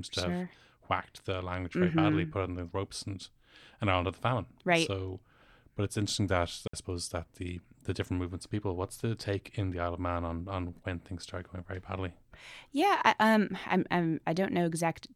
to sure. have whacked the language very mm-hmm. badly, put on the ropes, and and Ireland the famine. Right. So, but it's interesting that suppose that the the different movements of people. What's the take in the Isle of Man on on when things started going very badly? Yeah, I, um, I'm, I'm I don't know exact